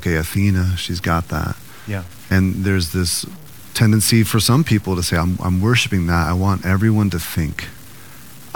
okay, Athena, she's got that. Yeah. And there's this tendency for some people to say, I'm, I'm worshiping that. I want everyone to think